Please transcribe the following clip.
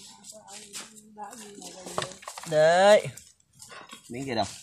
đấy miếng gì đâu